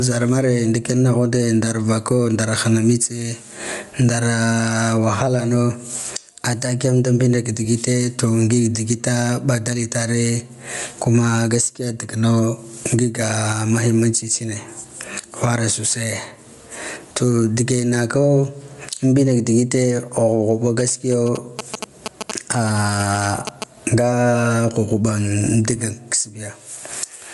zi mare ndiken na ghude ndar vako ndar hina mitse ndara wahalano ada kiyamda mbina digite to ngig digite ɓadal itare kuma gaskiga digno nga muhimantsi tsine whara sosaiye to dige nako mbina ka digite ghu bghuɓa gaskiya ah nga ghubghuban in dig kiss biya